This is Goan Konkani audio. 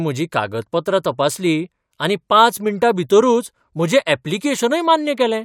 म्हजीं कागदपत्रां तपासलीं आनी पांच मिण्टाभितरूच म्हजें ऍप्लिकेशन मान्य केलें.